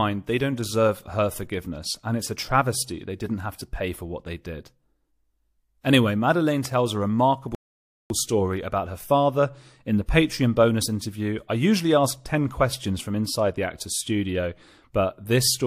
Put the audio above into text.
mind, they don't deserve her forgiveness, and it's a travesty they didn't have to pay for what they did. Anyway, Madeleine tells a remarkable story about her father in the Patreon bonus interview. I usually ask 10 questions from inside the actor's studio, but this story